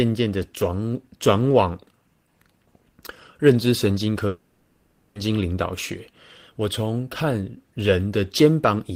渐的转转往。认知神经科经领导学，我从看人的肩膀以